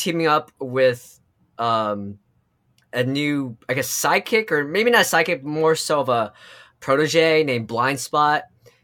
teaming up with um, a new, I guess, sidekick, or maybe not sidekick, more so of a protege named Blind Spot,